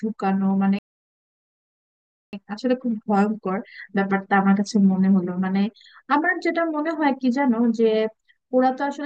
ঢুকানো মানে আসলে খুব ভয়ঙ্কর ব্যাপারটা আমার কাছে মনে হলো মানে আমার যেটা মনে হয় কি জানো যে ওরা তো আসলে